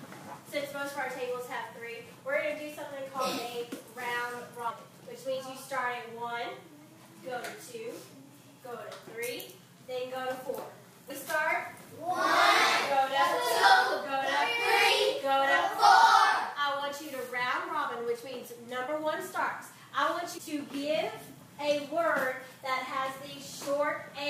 we're going to do something called a round robin, which means you start at one, go to two, go to three, then go to four. we start? One, go to two, go to three, go to four. I want you to round robin, which means number one starts. I want to give a word that has the short